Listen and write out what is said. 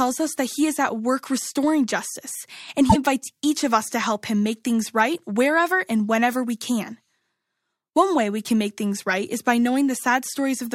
tells us that He is at work restoring justice, and invites each of us to help Him make things right wherever and whenever we can. One way we can make things right is by knowing the sad stories of the